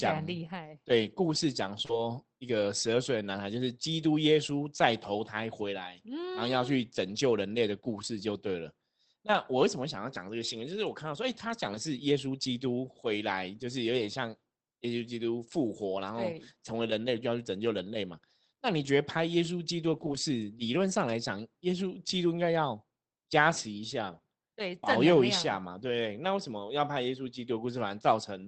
讲厉害。对，故事讲说一个十二岁的男孩，就是基督耶稣再投胎回来，然后要去拯救人类的故事，就对了。那我为什么想要讲这个新闻？就是我看到说，哎，他讲的是耶稣基督回来，就是有点像。耶稣基督复活，然后成为人类就要去拯救人类嘛？那你觉得拍耶稣基督故事，理论上来讲，耶稣基督应该要加持一下，对，保佑一下嘛？对。那为什么要拍耶稣基督故事，反而造成